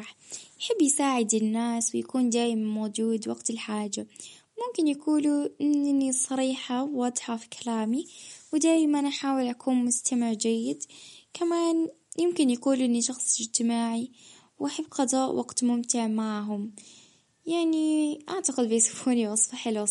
وبحب نعاون